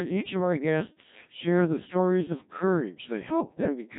each of our guests share the stories of courage that helped them become